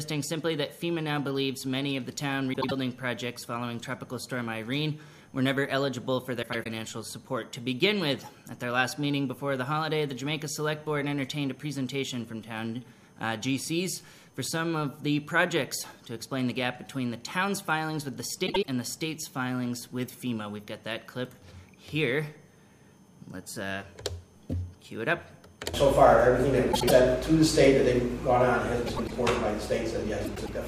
simply that FEMA now believes many of the town rebuilding projects following Tropical Storm Irene – were never eligible for their financial support to begin with. At their last meeting before the holiday, the Jamaica Select Board entertained a presentation from town uh, GCs for some of the projects to explain the gap between the town's filings with the state and the state's filings with FEMA. We've got that clip here. Let's uh, cue it up. So far, everything that we've sent to the state that they've gone on has been supported by the state, said yes, it